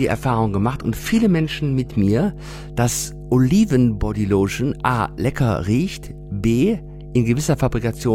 die Erfahrung gemacht und viele Menschen mit mir, dass Oliven Body Lotion A lecker riecht, B in gewisser Fabrikation